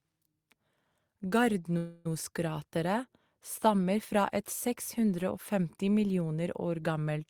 Gardnoskrateret stammer fra et 650 millioner år gammelt